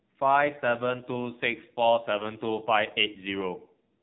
five seven two six four seven two five eight zero